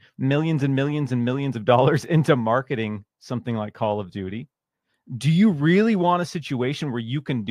millions and millions and millions of dollars into marketing something like Call of Duty, do you really want a situation where you can